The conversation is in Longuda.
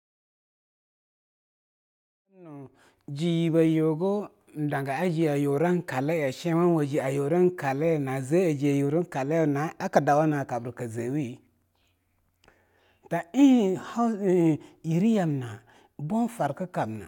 matuna na mazwe lamnu jiyibei ayugin ndanga aji ayurin kali'a, shenwu waje ayurin kali'a, na ze aje ayurin kali'a gade ak dawa na kabra klzewi? ta eing hu yiryamna bofarkkamna,